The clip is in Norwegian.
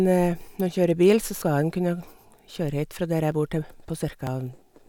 når en kjører bil, så skal en kunne kjøre hit fra der jeg bor te på cirka en